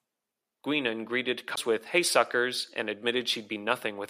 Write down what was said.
Guinan greeted customers with "Hey Suckers" and admitted she'd be nothing